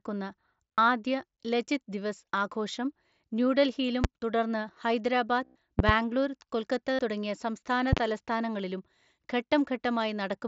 നടക്കുന്ന ആദ്യ 'ലചിത് ദിവസ്' ആഘോഷം ന്യൂഡൽഹിയിലും തുടർന്ന് ഹൈദരാബാദ്, ബാംഗ്ലൂർ, കൊൽക്കത്ത തുടങ്ങിയ സംസ്ഥാന തലസ്ഥാനങ്ങളിലും ഘട്ടം ഘട്ടമായി